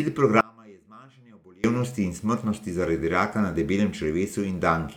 Cilj programa obolevnosti in smrtnosti zaradi raka na debelem črevesu in danki.